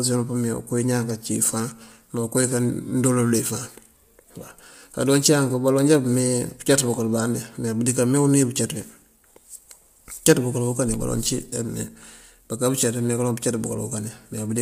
pursiran pëmee koo ñaan kací cí fáan ná koo kandoolul wí fáan. Adon ci yank baloŋ já bëmee pëcaţ bukal abanda me budi kamee unú wí bëcaţ wí. Pëcaţ bukal awokani baloŋ cí ibumee baká pëcaţ bëmee kaloŋ pëcaţ bukal awokani me budi